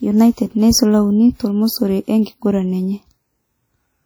United neisula uni to mosori enkiguran enye